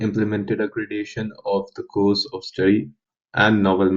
implemented a gradation of the course of study, and novel